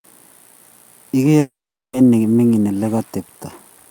Igere ne mining' ole negote taptet